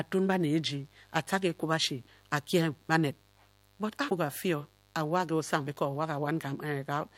tun bane ejii. a-tca ke ekwubashi a-kyeng baned bot a-a akpuga a-fii o, a wa ke oabiko wa